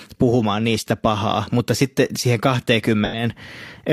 puhumaan niistä pahaa, mutta sitten siihen 20